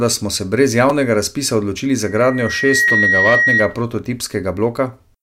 da smo se brez javnega razpisa odločili za gradnjo šeststomegavatnega prototipskega bloka?